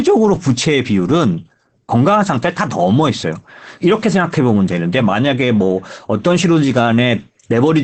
부채의 비율은 건강한 상태를 다 넘어 있어요. 이렇게 생각해 보면 되는데 만약에 뭐 어떤 시로지간에 레버리지를